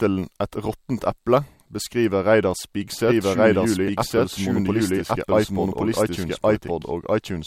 tittelen "Et råttent eple" beskriver Reidar Spigseth 7. juli Apples monopolistiske iPod- og iTunes-politikk.